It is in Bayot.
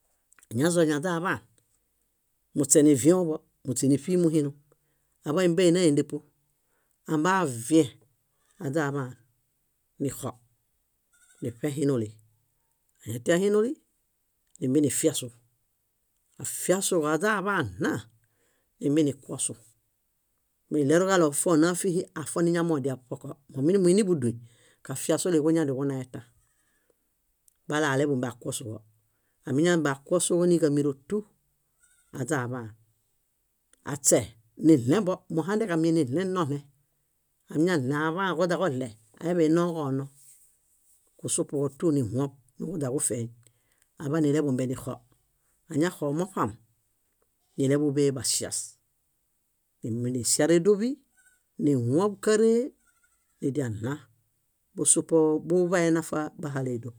añazoñeñ aźaḃaan, muśe nivĩoḃo, muśe níṗiimu hinum aḃã mímbiena éndepu ambaviẽ aźaḃaan nixo, niṗẽ hinuli. Atiãhinuli, nímbie nifiasu, afiasuġo aźaḃaan nna, nímbie nikuosu. Mee ileruġaɭo fona fíhi afoniñamodia ṗoko. Omunumuini búduñ, kafiasuli kuñadianiġuna etã bala áleḃumbie akosuġo. Ámiñambie akosuġo níġamiro tú aźaḃaan. Aśe niɭembo, mohandeġamieŋ niɭen nolẽ. Amiñaɭẽ aḃã koźaġoɭe, ayaḃã ninoġono. Kusupuġo tú nihũoṗ niġuźaniġufeeñ aḃã níleḃumbe nixo. Añaxo moṗam, níleḃuḃe baŝias. Nimḃie niŝarédoḃi, nihõṗ káreehe, nidia nna. Busupo buḃaḃaenafa bahale édoṗ.